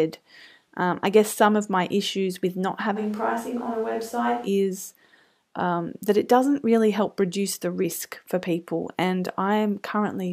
Um, I guess some of my issues with not having pricing on a website is um, that it doesn't really help reduce the risk for people, and I'm currently